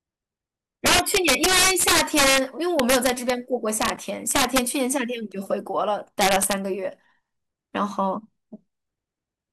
然后去年因为夏天，因为我没有在这边过过夏天，夏天去年夏天我就回国了，待了三个月。然后，